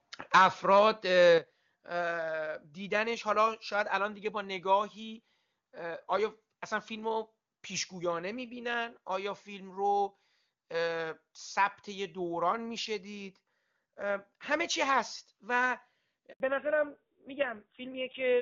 افراد دیدنش حالا شاید الان دیگه با نگاهی آیا اصلا فیلم رو پیشگویانه میبینن آیا فیلم رو ثبت یه دوران دید همه چی هست و به نظرم میگم فیلمیه که